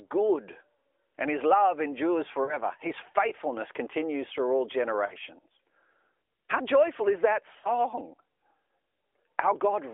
good and his love endures forever. His faithfulness continues through all generations. How joyful is that song? Our God